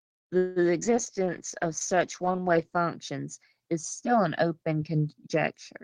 The existence of such one-way functions is still an open conjecture.